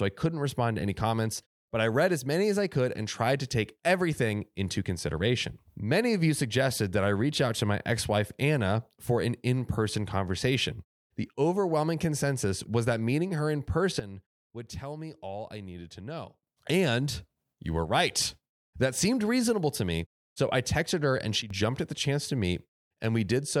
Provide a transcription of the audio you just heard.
I couldn't respond to any comments, but I read as many as I could and tried to take everything into consideration. Many of you suggested that I reach out to my ex wife, Anna, for an in person conversation. The overwhelming consensus was that meeting her in person would tell me all I needed to know. And you were right. That seemed reasonable to me, so I texted her and she jumped at the chance to meet, and we did so